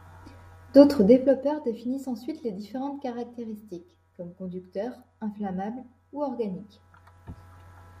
D’autres développeurs définissent ensuite les différentes caractéristiques, comme conducteur, inflammable ou organique.